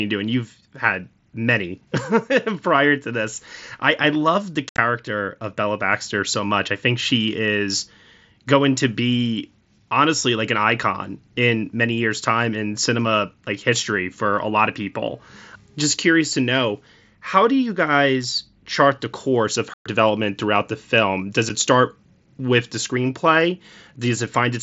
you do, and you've had many prior to this. I, I love the character of Bella Baxter so much. I think she is going to be honestly like an icon in many years' time in cinema like history for a lot of people. Just curious to know how do you guys chart the course of her development throughout the film? Does it start with the screenplay? Does it find